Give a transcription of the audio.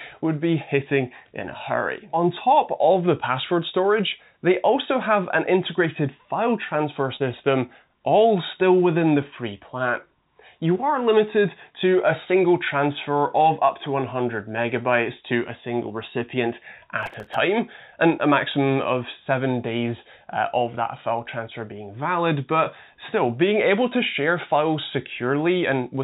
would be hitting in a hurry. On top of the password storage, they also have an integrated file transfer system, all still within the free plan. You are limited to a single transfer of up to 100 megabytes to a single recipient at a time, and a maximum of seven days uh, of that file transfer being valid, but still, being able to share files securely and with